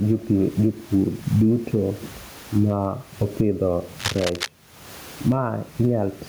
jopur duto ma opidho rech. Ma inyalo